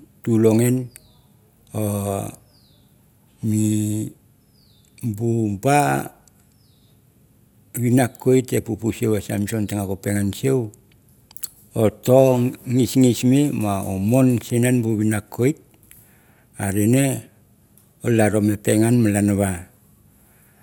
telong ngain. Bu bar vinakwit et pupu siu e samson a te ko penan siu or tor ngesnges mi ma or mon sinan bu vinat kuwir, a renge or laro be pengan malan va